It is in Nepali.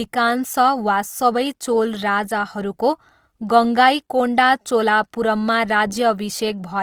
अधिकांश वा सबै चोल राजाहरूको गङ्गाइकोन्डा चोलापुरममा राज्याभिषेक